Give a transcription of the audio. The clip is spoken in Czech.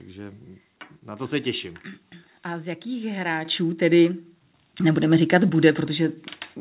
Takže na to se těším. A z jakých hráčů tedy, nebudeme říkat bude, protože